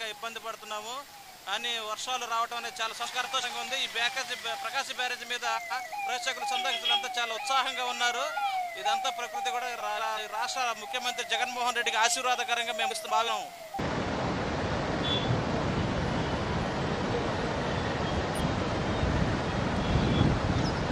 ఇబ్బంది పడుతున్నాము కానీ వర్షాలు రావటం అనేది చాలా సంతోషకరంగా ఉంది ఈ బ్యాకేజ్ ప్రకాశ బ్యారేజ్ మీద ప్రేక్షకులు సందర్శించడంతో చాలా ఉత్సాహంగా ఉన్నారు ఇదంతా ప్రకృతి కూడా రాష్ట్ర ముఖ్యమంత్రి జగన్మోహన్ రెడ్డికి ఆశీర్వాదకరంగా మేము భావిస్తున్నాము